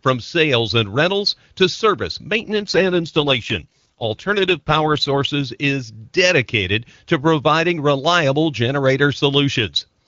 from sales and rentals to service, maintenance, and installation. Alternative Power Sources is dedicated to providing reliable generator solutions.